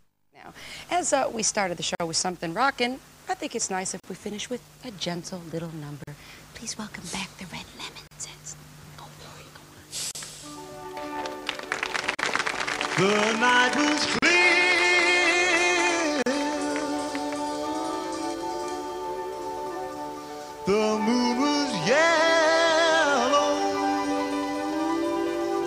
Now, as uh, we started the show with something rocking, I think it's nice if we finish with a gentle little number. Please welcome back the Red Lemonsettes. Go for it, go on. The night was clear.